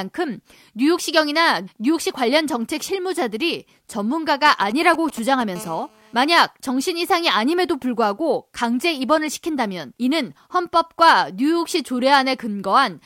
만큼 뉴욕시경이나 뉴욕시 관련 정책 실무자들이 전문가가 아니라고 주장하면서 만약 정신 이상이 아님에도 불구하고 강제 입원을 시킨다면 이는 헌법과 뉴욕시 조례안에 근거한